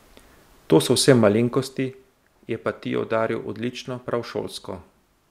To so vse malenkosti, je pa Tijo udaril odlično, prav šolsko.